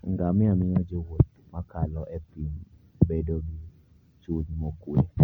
Ngamia miyo jowuoth ma kalo e thim bedo gi chuny mokuwe.